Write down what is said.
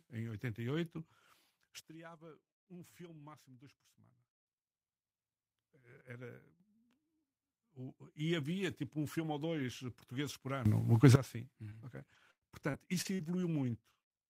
em 88, estreava um filme máximo dois por semana. Eh, era e havia tipo um filme ou dois portugueses por ano, uma coisa assim. Uhum. Okay? Portanto, isso evoluiu muito.